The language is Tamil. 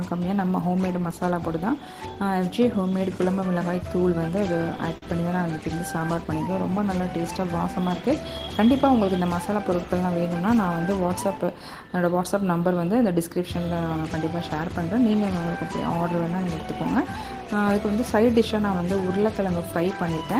கம்மியாக நம்ம ஹோம்மேடு மசாலா போட்டு தான் எஃப்ஜி ஹோம்மேடு குழம்பு மிளகாய் தூள் வந்து அது ஆட் பண்ணி தான் நான் அன்றைக்கி சாம்பார் பண்ணியிருக்கேன் ரொம்ப நல்லா டேஸ்ட்டாக வாசமாக இருக்குது கண்டிப்பாக உங்களுக்கு இந்த மசாலா பொருட்கள்லாம் வேணும்னா நான் வந்து வாட்ஸ்அப் என்னோடய வாட்ஸ்அப் நம்பர் வந்து இந்த டிஸ்கிரிப்ஷனில் நான் கண்டிப்பாக ஷேர் பண்ணுறேன் நீங்கள் உங்களுக்கு ஆர்டர் வேணால் நீங்கள் எடுத்துக்கோங்க அதுக்கு வந்து சைட் டிஷ்ஷாக நான் வந்து உருளைக்கிழங்கு ஃப்ரை பண்ணியிருக்கேன்